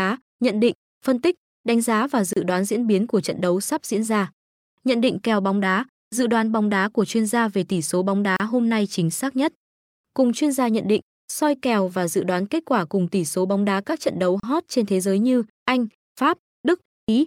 đá, nhận định, phân tích, đánh giá và dự đoán diễn biến của trận đấu sắp diễn ra. Nhận định kèo bóng đá, dự đoán bóng đá của chuyên gia về tỷ số bóng đá hôm nay chính xác nhất. Cùng chuyên gia nhận định, soi kèo và dự đoán kết quả cùng tỷ số bóng đá các trận đấu hot trên thế giới như Anh, Pháp, Đức, Ý,